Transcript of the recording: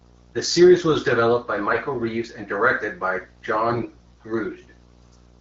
The series was developed by Michael Reaves and directed by John Grusd.